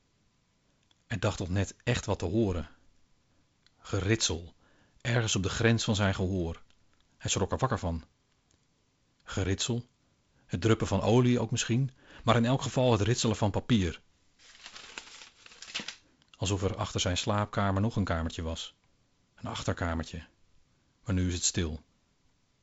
Hij dacht tot net echt wat te horen. Geritsel, ergens op de grens van zijn gehoor. Hij schrok er wakker van. Geritsel, het druppen van olie ook misschien, maar in elk geval het ritselen van papier. Alsof er achter zijn slaapkamer nog een kamertje was. Een achterkamertje maar nu is het stil.